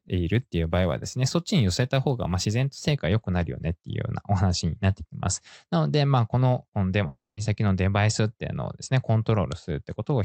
ているっていう場合はですね、そっちに寄せた方がま自然と成果良くなるよねっていうようなお話になってきます。なので、まあ、このの先のデバイスっていうのをですね、コントロールするってことが